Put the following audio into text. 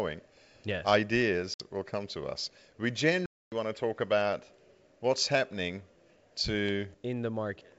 going, yes. ideas will come to us. We generally want to talk about what's happening to in the market.